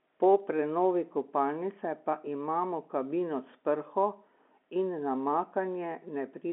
Po prenovi kopalnice pa imamo kabino s prho in namakanje ne